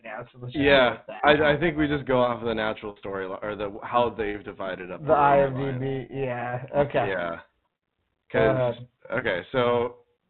now. So let's yeah, I, I, think we just go off of the natural story or the how they've divided up the, the IMDb. Line. Yeah. Okay. Yeah. Because okay, so